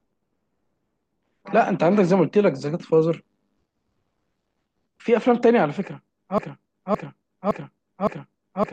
لا انت عندك زي ما قلت لك زي جاد فازر في افلام تانية على فكره